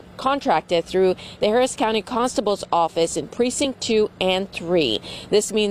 contracted through the Harris County Constable's Office in Precinct 2 and 3. This means